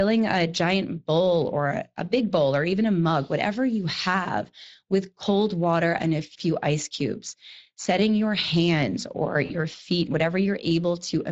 filling a giant bowl or a big bowl or even a mug, whatever you have, with cold water and a few ice cubes setting your hands or your feet, whatever you're able to